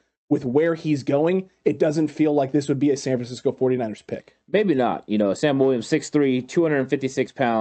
with where he's going, it doesn't feel like this would be a San Francisco 49ers pick. Maybe not. You know, Sam Williams, 6'3, 256 pounds.